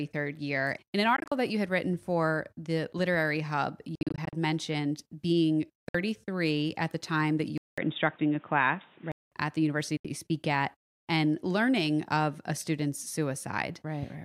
33rd year? In an article that you had written for the Literary Hub, you had mentioned being 33 at the time that you were instructing a class right. at the university that you speak at and learning of a student's suicide right, right, right,